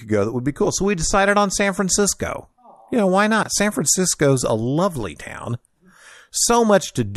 could go that would be cool? So we decided on San Francisco. You know, why not? San Francisco's a lovely town. So much to